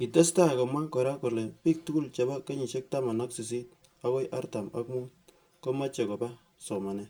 Kitestai komwa kora kole bik tugul chebo kenyishe taman ak sisit akoi artam ak mut ko meche koba somanet.